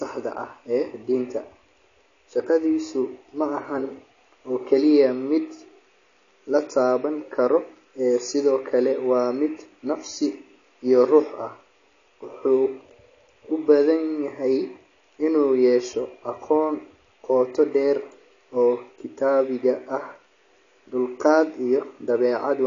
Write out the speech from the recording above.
saxda, shaqadiisa waa mid nafsi, inuu yeesho aqoon qooto deer, dulqaad iyo aqoon